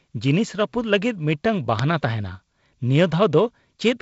ᱡᱤᱱᱤᱥ ᱨᱟᱹᱯᱩᱫ ᱞᱟᱹᱜᱤᱫ ᱢᱤᱫᱴᱟᱝ ᱵᱟᱦᱟᱱᱟ ᱛᱟᱦᱮᱱᱟ ᱾ ᱱᱤᱭᱟᱹ ᱫᱷᱟᱣ ᱫᱚ ᱪᱮᱫ